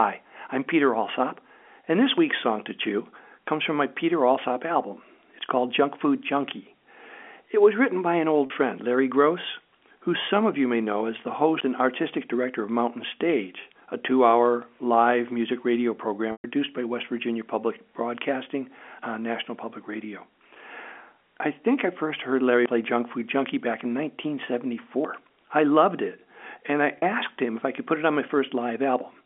Hi, I'm Peter Alsop, and this week's song to chew comes from my Peter Alsop album. It's called Junk Food Junkie. It was written by an old friend, Larry Groce, who some of you may know as the host and artistic director of Mountain Stage, a two hour live music radio program produced by West Virginia Public Broadcasting on National Public Radio. I think I first heard Larry play Junk Food Junkie back in 1974. I loved it, and I asked him if I could put it on my first live album